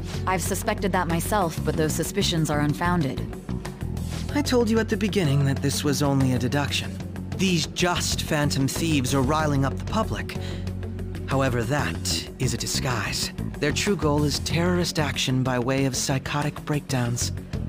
I've suspected that myself, but those suspicions are unfounded. I told you at the beginning that this was only a deduction. These just Phantom Thieves are riling up the public. However, that is a disguise. Their true goal is terrorist action by way of psychotic breakdowns.